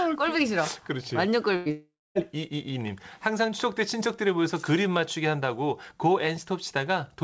꼴보기 싫어. 그렇지. 완전 꼴보기 8222님. 항상 추석 때 친척들이 모여서 그림 맞추게 한다고 고앤스톱 치다가